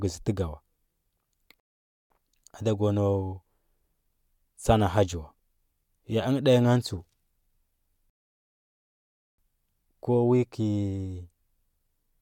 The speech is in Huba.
gəzi təga wa ada go nau tsa na haggi wa ya ən da t-yi ngan tstu ko wi kie